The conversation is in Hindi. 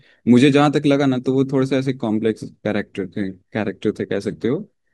मुझे जहाँ तक लगा ना तो वो थोड़े से ऐसे कॉम्प्लेक्स कैरेक्टर थे कैरेक्टर थे कह सकते हो